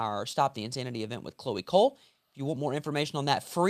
our Stop the Insanity event with Chloe Cole. If you want more information on that free